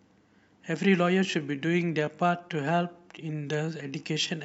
every lawyer should be doing their part to help in the education